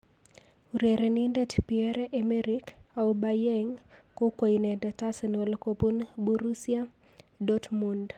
Urerenindet Pierre Emerick Aubamayeng kokwo inendet Arsenal kobun Borussia Dourtmund.